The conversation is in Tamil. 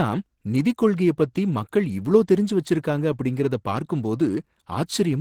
எல்லாம் நிதிக் கொள்கைய பத்தி மக்கள் இவ்ளோ தெரிஞ்சு வச்சிருக்காங்க அப்படிங்கிறத பார்க்கும்போது ஆச்சரியமா